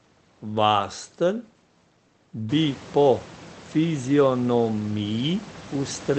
Vastl bi po fizionomiji